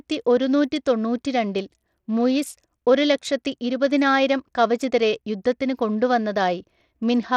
ആയിരത്തിഒരുനൂറ്റിതൊണ്ണൂറ്റിരണ്ടില്‍ മുയിസ് ഒരുലക്ഷത്തിഇരുപതിനായിരം കവചിതരെ യുദ്ധത്തിന് കൊണ്ടുവന്നതായി മിൻഹാജ്